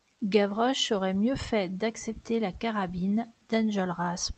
Gavroche aurait mieux fait d’accepter la carabine d’Enjolras